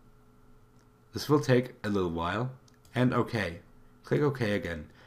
This will take a little while and OK. Click OK again.